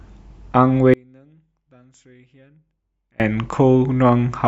Ang Wei and Koh Nguang